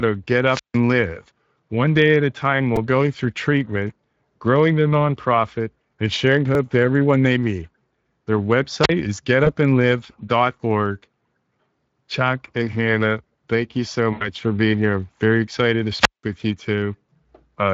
get and live. One day at a time while going through treatment, growing their nonprofit, and sharing hope to everyone they meet. Their website is getupandlive.org. Chuck and Hannah, thank you so much for being here. I'm very excited to with you two. A